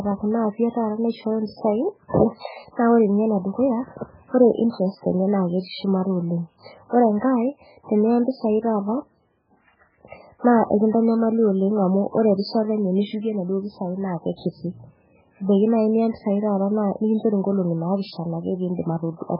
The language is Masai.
naata kuna api etaata naishooyo mpisai naore nye enedukuya ore intrest enye naketii shumata oleng ore enkae teniya mpisai taata na enkitanyamali oleng erishata nishukie naduo pisai na kekiti ebaki niya mpisai taata nikinchori nkolongi napishana pitum